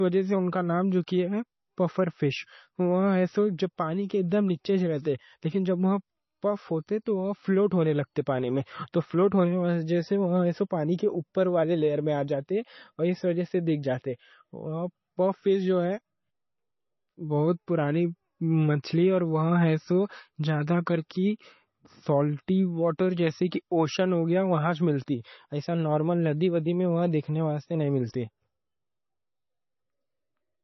وجہ سے ان کا نام جو کی ہے پوفر فِش وہاں ایسے جو پانی کے ایک دم نیچے رہتے لیکن جب وہاں پوف ہوتے تو وہاں فلوٹ ہونے لگتے پانی میں تو فلوٹ ہونے والے جیسے وہاں ایسے پانی کے اوپر والے لیئر میں آجاتے اور اس وجہ سے دیکھ جاتے وہاں پوفر فِش جو ہے بہت پرانی مچھلی اور وہاں ایسے زیادہ کر کی سالٹی واٹر جیسے کی اوشن ہوگیا وہاں جا ملتی ایسا نارمل لڈی وڈی میں وہاں دیکھنے واسطے نہیں ملتی